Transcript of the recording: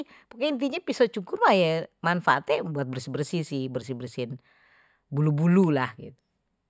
pokoknye ini intinya pisau cukur mah ya manfaatin buat bersih-bersih sih bersih-bersin bulu-bulu lah,